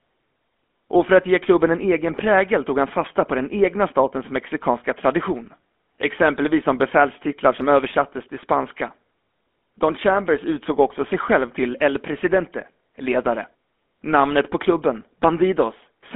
och för att ge klubben en egen prägel tog han fasta på den egna statens mexikanska tradition. Exempelvis som befälstitlar som översattes till spanska. Don Chambers utsåg också sig själv till El Presidente, ledare. Namnet på klubben, Bandidos,